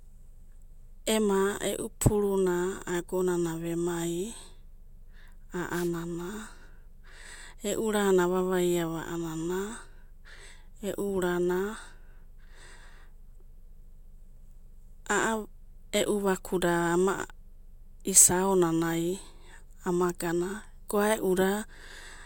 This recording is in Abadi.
Ema e'u puruna agonana emai, a'anana, e'u nana ava'vaiava a'anana, e'u urana a'a e'u vakuda ama isa'aonanai, ama gana goeu'da